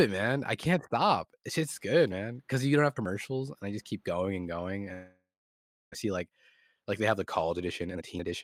it, man. I can't stop. It's just good, man. Because you don't have commercials, and I just keep going and going, and see like, like they have the college edition and the teen edition,